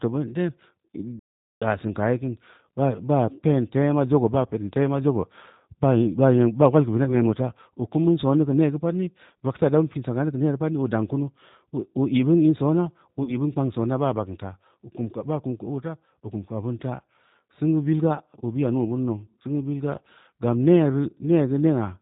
tpbi ənde’n ba sən ku aye’ ba pin tema jogoo ba yin ba yin ba wal ku neb in buta’a o kumbu’um sone’ ku negu’u pa’at ni, vaksa da pin sakani ku negu’u pa’at o daŋ kunu o ‘i’ in sona’ o ɨ kpang sona ba baŋ təa baa’ kum-ba’a’ kum ku ota o biya bu’un nau sengu’u bilga gam neru’u neguu ne ‘a’